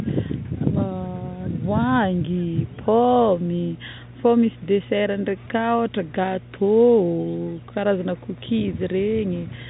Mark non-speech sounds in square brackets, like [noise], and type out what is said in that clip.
[hesitation] voahangy ,pomy fô misy desera ndraiky kaôtraka tô, karazagna coockies regny